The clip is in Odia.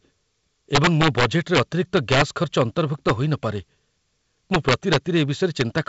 ଏବଂ ମୋ ବଜେଟ୍‌‌‌ରେ ଅତିରିକ୍ତ ଗ୍ୟାସ୍ ଖର୍ଚ୍ଚ ଅନ୍ତର୍ଭୁକ୍ତ ହୋଇନପାରେ ମୁଁ ପ୍ରତି ରାତିରେ ଏ ବିଷୟରେ ଚିନ୍ତା